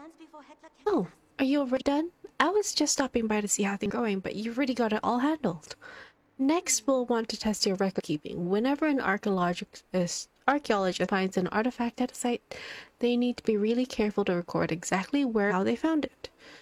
Oh, are you already done? I was just stopping by to see how things going, but you've already got it all handled. Next, we'll want to test your record keeping. Whenever an archaeologist, archaeologist finds an artifact at a site, they need to be really careful to record exactly where how they found it.